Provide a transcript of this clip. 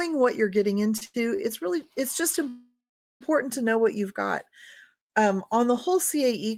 what you're getting into, it's really, it's just important to know what you've got. Um, on the whole CAE